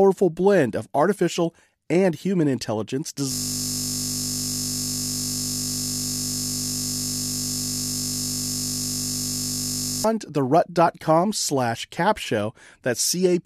blend of artificial and human intelligence designed beyondtherut.com slash capsho, that's